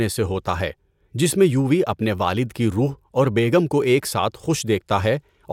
سے ہوتا ہے، جس میں یووی اپنے والد کی روح اور بیگم کو ایک ساتھ خوش دیکھتا ہے